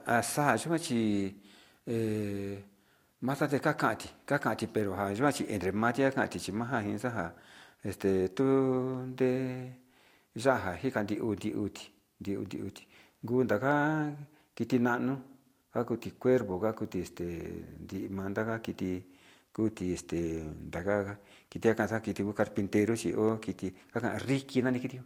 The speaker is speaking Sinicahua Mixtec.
ha xa'a yuu chi he xanti kakanti kakanti pero yikuan chi pero entre mati njakanti kichi manja xanjan este tunde ya'á xhika nrii uti uti njunta njan kiti nano njaku cuervo njakuti este nri nraka kiti kuti este nraka este njakan carpintero, xhioki njakan riki na'a nakitio